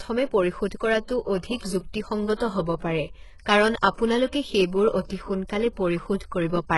প্ৰথমে পৰিশোধ কৰাটো অধিক যুক্তিসঙ্গত হ'ব পাৰে, কাৰণ আপোনালোকে সেইবোৰ অতি সোনকালে পৰিশোধ কৰিব